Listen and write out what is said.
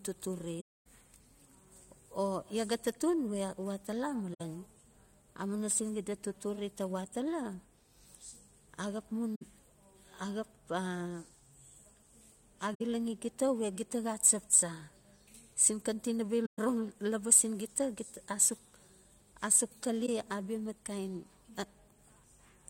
totore. O ya ga taton we atala malen amuina sin xiola totore ta we atala axap mun, axap, axilanxi gita we gita xacep cha sin xan tinabel orong laba sin gita asuk asuk tali abia